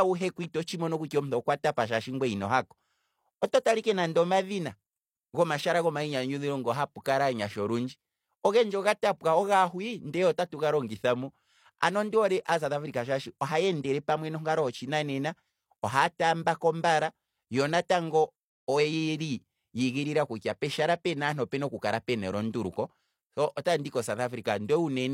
wu heko ito tshimono kutya omuntu okwa tapa shaashi ngweye ino hako, oto tala ike nande omadhina, gomashala gomayinyanyudho mpoka hapu kala aanyasha olundji, ogendji oga tapwa, ogaa hwii ndele otatu ga longitha mu, ano ondoole aasouth africa shaashi ohaya endele pamwe nonkalo ho tshinanena, ohaya taambako mbala, yo natango oyeli yiigilila kutya peshala pen aantu opena okukala pena elunduluko, sho otandi hi kosouth africa ndee uunene